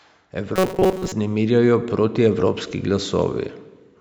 Evropo vznemirjajo protievropski glasovi.